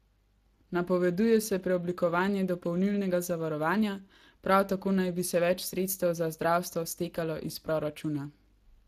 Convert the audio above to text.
Napoveduje se preoblikovanje dopolnilnega zavarovanja, prav tako naj bi se več sredstev za zdravstvo stekalo iz proračuna.